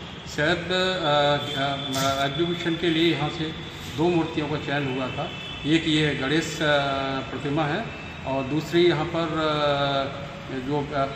सैब exhibition के लिए यहाँ से दो मूर्तियों का चयन हुआ था एक ये गणेश प्रतिमा है और दूसरी यहाँ पर जो